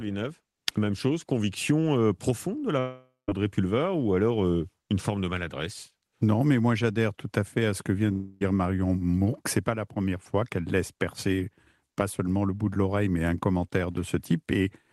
Villeneuve, même chose, conviction profonde de la d'Audrey Pulver ou alors une forme de maladresse non, mais moi j'adhère tout à fait à ce que vient dire Marion ce C'est pas la première fois qu'elle laisse percer pas seulement le bout de l'oreille, mais un commentaire de ce type, et